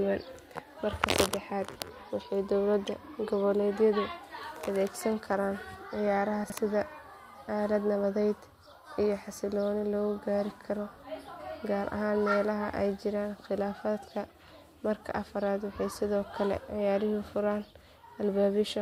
Marka sadaxad waxey dowlada gaboledyadho adeegsan Karan ciyaraha sidha alad nabadhed iyo xasiloni loga gaari Karo gaar ahaan melaha ay jiraan khilafadka. Marka afarad waxay sidhokale ciyaruhu furaan albabyo